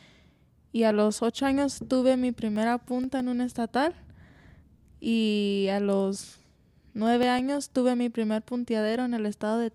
y a los ocho años tuve mi primera punta en un estatal. Y a los nueve años tuve mi primer punteadero en el estado de